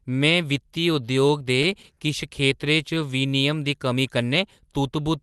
में वित्ती उद्योग दे किश खेतरें च विनियम दी कमी कन्नै तुत्त-बुत्त